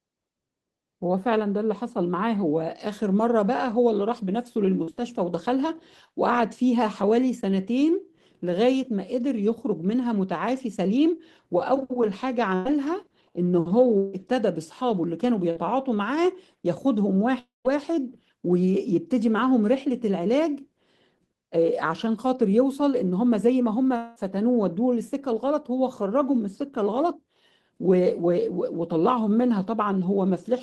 هو فعلا ده اللي حصل معاه هو آخر مرة بقى هو اللي راح بنفسه للمستشفى ودخلها وقعد فيها حوالي سنتين لغاية ما قدر يخرج منها متعافي سليم وأول حاجة عملها إن هو ابتدى بأصحابه اللي كانوا بيتعاطوا معاه ياخدهم واحد واحد ويبتدي معاهم رحلة العلاج آه، عشان خاطر يوصل إن هم زي ما هم فتنوه ودوه للسكة الغلط هو خرجهم من السكة الغلط و- و- و- وطلعهم منها طبعا هو ما فلحش